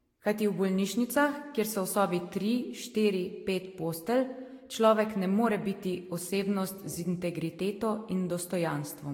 Kajti v bolnišnicah, kjer so v sobi tri, štiri, pet postelj, človek ne more biti osebnost z integriteto in dostojanstvom.